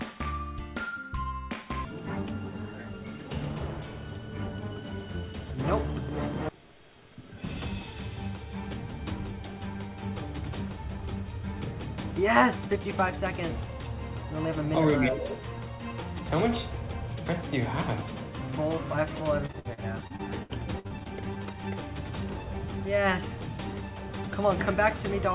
Yes, 55 seconds. We only have a oh, minute. Oh, really? How much press do you have? Full, five full everything right now. Yes. Come on, come back to me,